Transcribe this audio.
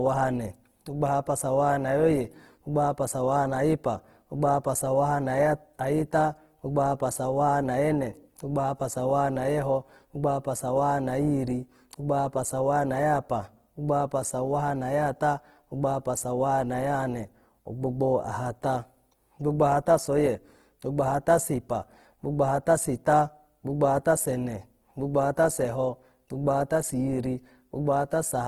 sawahane, gbogbo ahapa sawahane oyoye, gbogbo ahapa sawahane ayepa, gbogbo ahapa sawahane ayah-ayeta, gbogbo ahapa sawahane ayene, gbogbo ahapa sawahane ayeho, gbogbo ahapa sawahane ayihiri, gbogbo ahapa sawahane ayahapa, gbogbo ahapa sawahane ayahata, gbogbo ahapa sawahane ayahane, gbogbo ahata, gbogbo ahata soye, gbogbo ahata sepa, gbogbo ahata seta, gbogbo ahata sene, gbogbo ahata seho, gbogbo ahata sihiri, gbogbo ahata